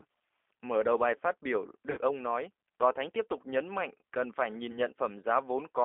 Mở đầu bài phát biểu, Đức ông nói, Tòa Thánh tiếp tục nhấn mạnh cần phải nhìn nhận phẩm giá vốn có,